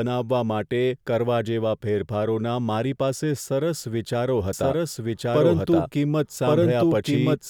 બનાવવા માટે કરવા જેવા ફેરફારોના મારી પાસે સરસ વિચારો હતા, પરંતુ કિંમત સાંભળ્યા પછી,